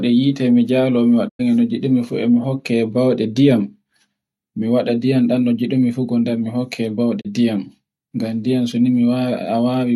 hite mi jalo mi waɗa nge ne gide mun fu e mi hokke bawɗe ndiyam. Mi waɗa ndiyam ɗan ko ngiɗumi kondem mi hokke bawɗe ndiyam. Ngam diyam so ni a wawi